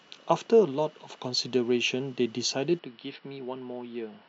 after A lot of consideration they decided to give me one more year